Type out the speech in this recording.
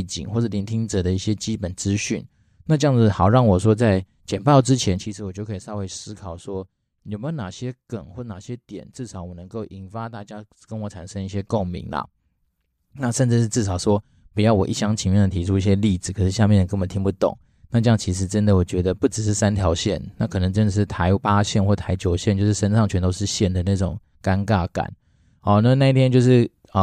景或者聆听者的一些基本资讯。那这样子好，让我说在。简报之前，其实我就可以稍微思考说，有没有哪些梗或哪些点，至少我能够引发大家跟我产生一些共鸣啦。那甚至是至少说，不要我一厢情愿的提出一些例子，可是下面人根本听不懂。那这样其实真的，我觉得不只是三条线，那可能真的是台八线或台九线，就是身上全都是线的那种尴尬感。好，那那一天就是啊，